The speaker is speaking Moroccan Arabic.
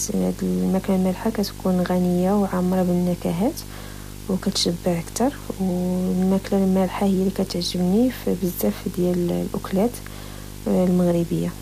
الماكلة المالحة كتكون غنية بالنكهات و كتشبع أكثر ، و الماكلة المالحة هي لكتعجبني في بزاف ديال الأكلات المغربية